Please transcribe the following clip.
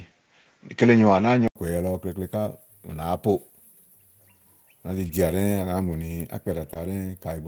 kile nyòo à nyo ɔ̀kɔ̀yɛ lɔ klekle ká ù nàá póò, à nàáa zèe dià ɖɛ́ɛ́ à nàáa mù ákɛ̀ ɖàa ta ɖɛ̀ɛ̀ kayi ìgbè